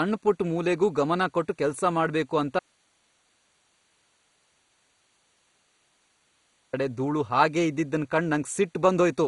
ಸಣ್ ಪುಟ್ ಮೂಲೆಗೂ ಗಮನ ಕೊಟ್ ಕೆಲ್ಸ ಮಾಡ್ಬೇಕು ಅಂತ ಕಡೆ ದೂಳು ಹಾಗೆ ಇದ್ದಿದನ್ ಕಂಡ ನಂಗ್ ಸಿಟ್ ಬಂದ್ ಹೋಯ್ತು.